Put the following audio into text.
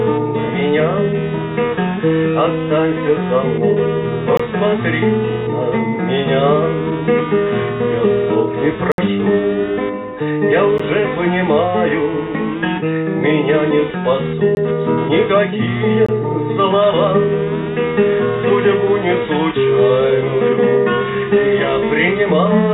на меня Останься со мной, посмотри на меня Я слов не прошу, я уже понимаю Меня не спасут никакие слова Судьбу не случайную я принимаю